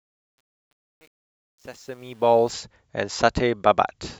Pumpkin Cake Sesame Balls and Satay Babat